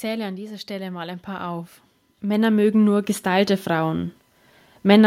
zähle an dieser Stelle mal ein paar auf. Männer mögen nur gestylte Frauen. Männer